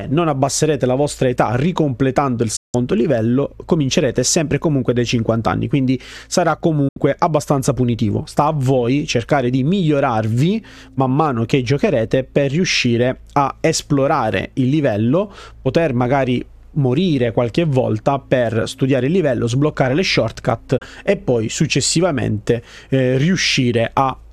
non abbasserete la vostra età ricompletando il secondo livello, comincerete sempre comunque dai 50 anni, quindi sarà comunque abbastanza punitivo. Sta a voi cercare di migliorarvi man mano che giocherete per riuscire a esplorare il livello, poter magari morire qualche volta per studiare il livello, sbloccare le shortcut e poi successivamente eh, riuscire, a,